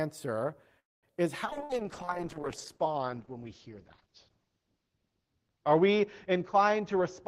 answer is how are we inclined to respond when we hear that? Are we inclined to respond